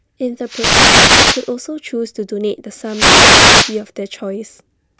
in the process they could also choose to donate the sum to A charity of their choice